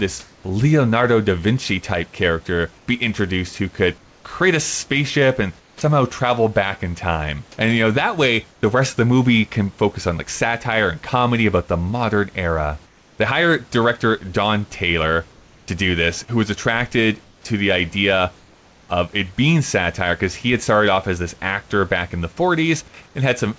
this Leonardo da Vinci type character be introduced who could create a spaceship and somehow travel back in time. And you know, that way the rest of the movie can focus on like satire and comedy about the modern era. They hired director Don Taylor to do this, who was attracted to the idea of it being satire because he had started off as this actor back in the 40s and had some